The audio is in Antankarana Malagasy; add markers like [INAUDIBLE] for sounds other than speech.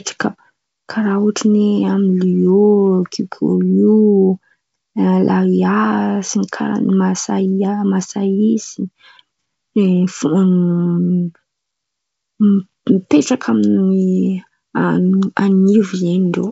karàha hoatran'ny amy liô, kipôliô, [HESITATION] lareà sy ny karazany maria masai sy [HESITATION] am-pôvô- mipetraka an̈ivo zen̈y irô,